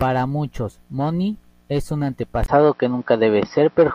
Para muchos Moni, es un antepasado que nunca debe ser